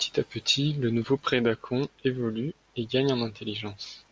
Petit à petit, le nouveau Predacon évolue et gagne en intelligence.